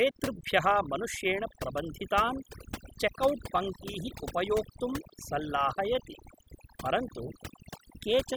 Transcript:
क्रेतृभ्यः मनुष्येण प्रबन्धितान् चेकौट् पङ्क्तीः उपयोक्तुं सल्लाहयति, परन्तु केचन